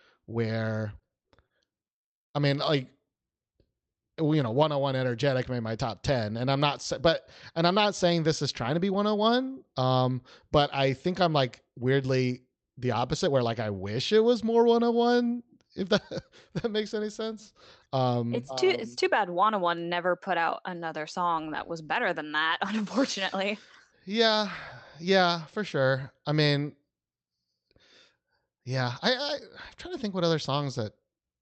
where, I mean, like, you know, 101 energetic made my top 10, and I'm not, but and I'm not saying this is trying to be 101, um, but I think I'm like weirdly the opposite, where like I wish it was more 101 if that that makes any sense. Um, it's too um, it's too bad Wanna One never put out another song that was better than that, unfortunately. Yeah, yeah, for sure. I mean, yeah, I, I I'm trying to think what other songs that